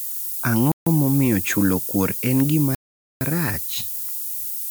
Ang'o momiyo chulo kuor en gima rach?